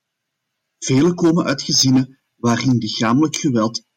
Velen komen uit gezinnen waarin lichamelijk geweld